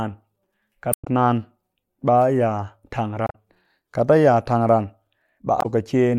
kaat naan, ɓa ya tang ran, kat a ya tang ran, ɓa ƙɨkyen